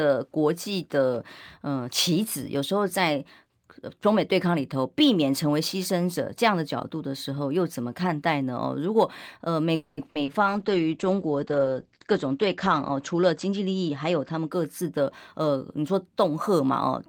的国际的，呃棋子，有时候在。中美对抗里头，避免成为牺牲者这样的角度的时候，又怎么看待呢？哦，如果呃美美方对于中国的各种对抗哦，除了经济利益，还有他们各自的呃，你说恫吓嘛哦，